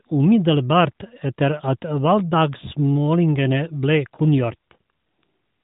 umiddelbart etter at valgdagsmålingene ble kunngjort.